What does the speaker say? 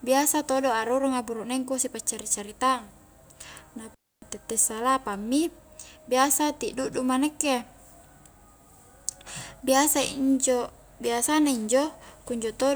Biasa todo' arurunga burukneng ku sipa'cari-caritang na tette salapang mi biasa ti'du'du ma nakke niasa injo-biasa na injo kunjo todo'